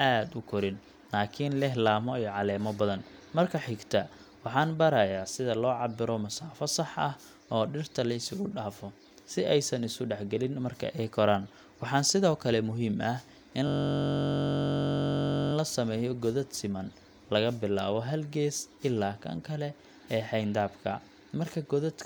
aad u korin, laakiin leh laamo iyo caleemo badan. Marka xigta, waxaan barayaa sida loo cabbiro masaafo sax ah oo dhirta la isugu dhaafo, si aysan u is-dhexgelin marka ay koraan. Waxaa sidoo kale muhiim ah in la sameeyo godad siman, laga bilaabo hal gees ilaa kan kale ee xeyndaabka. Marka godadka